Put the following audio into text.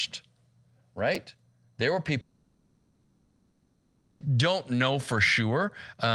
right? There were people don't know for sure. Um,